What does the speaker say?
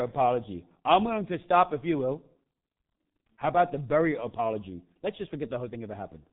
apology? I'm willing to stop if you will. How about the burial apology? Let's just forget the whole thing ever happened.